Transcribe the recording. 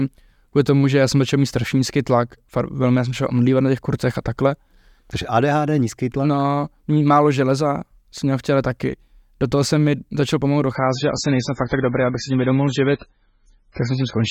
kvůli tomu, že já jsem začal mít strašně nízký tlak, far, velmi já jsem začal omlívat na těch kurcech a takhle. Takže ADHD, nízký tlak? No, málo železa, jsem měl v těle taky. Do toho jsem mi začal pomalu docházet, že asi nejsem fakt tak dobrý, abych se tím vědomil živit. Tak jsem s tím skončil.